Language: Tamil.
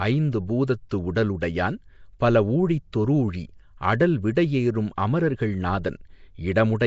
பூதத்துஉடலுடை யான்பல ஊழிதொ றூழிஅடல்விடை யேறும் அமரர்கள் நாதன்இடமுடை